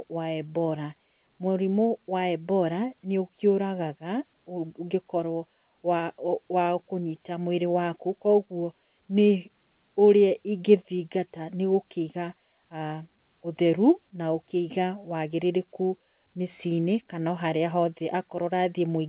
wa Ebola. Mũrimo wa Ebola nĩũkĩũragaga ũngĩkorwo wakũnyita mwĩrĩ waku koguo ũrĩa ingĩthingata nĩgũkĩiga ũtheru kana wagĩrĩrĩku mĩciĩ inĩ kana oharĩa hothe akorwo ũrathiĩ mũingĩ